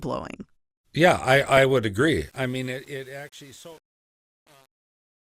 blowing. Yeah, I, I would agree. I mean, it, it actually, so, um,